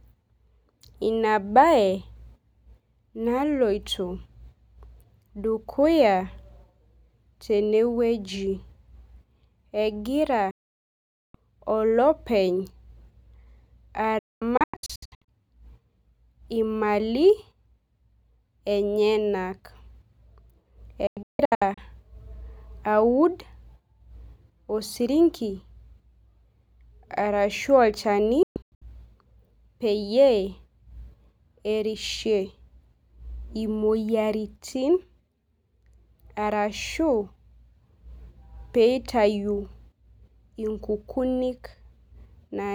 ina bae naloito dukuya teneweji. Egira olopeny aramat ii mali enyenak. Egira aud osirinki arashu olchani peyie erishie imoyiaritin arashu pee itayu inkukunik